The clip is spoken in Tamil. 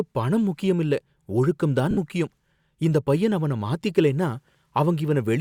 பணம் முக்கியம் இல்ல ஒழுக்கம் தான் முக்கியம். இந்தப் பையன் அவன மாத்திக்கலைன்னா அவங்க இவன